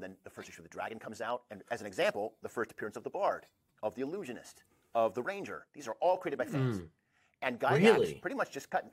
then the first issue of The Dragon comes out. And as an example, the first appearance of the Bard, of the Illusionist, of The Ranger. These are all created by fans. Mm. And Guy really? pretty much just cut and